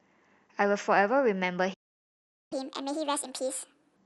I will forever remember him and may he rest in peace